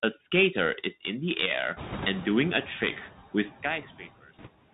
A skater is in the air and doing a trick with skyscrapers